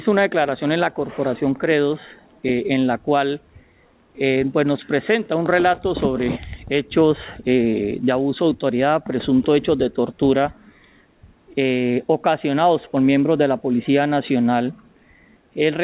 una declaración en la Corporación Credos eh, en la cual eh, pues nos presenta un relato sobre hechos de abuso de autoridad, presunto hechos de tortura, eh, ocasionados por miembros de la Policía Nacional. Él